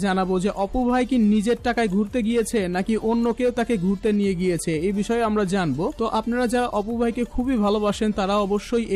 জানাবো যে অপু ভাই কি নিজের টাকায় ঘুরতে গিয়েছে নাকি অন্য কেউ তাকে ঘুরতে নিয়ে গিয়েছে এই বিষয়ে আমরা জানবো তো আপনারা যারা অপু ভাইকে খুবই ভালোবাসেন তারা অবশ্যই